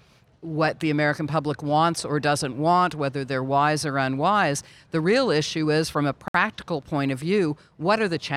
what the American public wants or doesn't want, whether they're wise or unwise. The real issue is, from a practical point of view, what are the